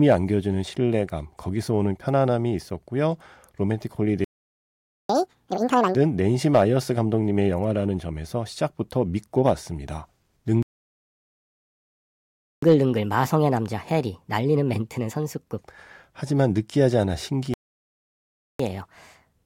안겨주는 신뢰감, 거기서 오는 편안함이 있었고요. 로맨틱 홀리데이, 그리고 인턴을 만든 낸시 마이어스 감독님의 영화라는 점에서 시작부터 믿고 봤습니다. 능글능글 마성의 남자 해리, 날리는 멘트는 선수급. 하지만 느끼하지 않아 신기해요.